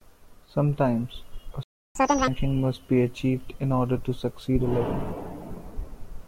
Sometimes, a certain ranking must be achieved in order to succeed a level.